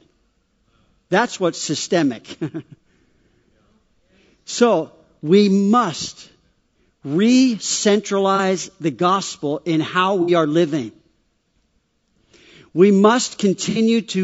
That's what's systemic. so we must re-centralize the gospel in how we are living. We must continue to,